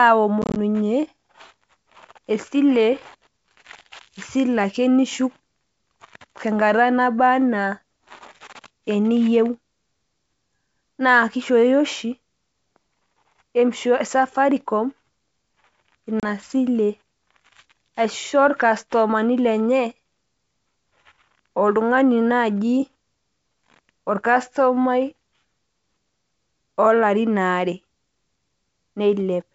aomununye esile ake nishuku tenkata naba anaa teniyieu. naa kishooyo oshi safaricom esile, aisho ilkastomani lenye. oltungani naaji olkastomainloolarin are neilep.